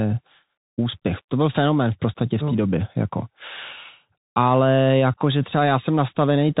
úspěch. To byl fenomén v prostatě v té no. době, jako. Ale jakože třeba já jsem nastavený